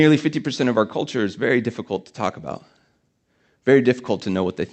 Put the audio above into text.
nearly 50% of our culture is very difficult to talk about very difficult to know what they